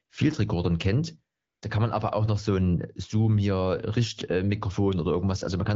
Field-Recordern kennt. Da kann man aber auch noch so ein Zoom hier, Richt-Mikrofon äh, oder irgendwas, also man kann